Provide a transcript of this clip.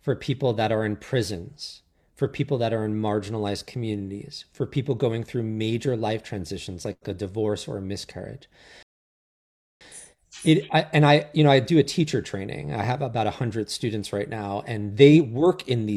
for people that are in prisons for people that are in marginalized communities, for people going through major life transitions like a divorce or a miscarriage. It I, and I, you know, I do a teacher training. I have about 100 students right now and they work in